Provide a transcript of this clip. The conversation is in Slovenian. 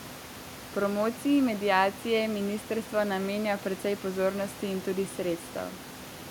Promociji mediacije ministrstvo namenja precej pozornosti in tudi sredstev.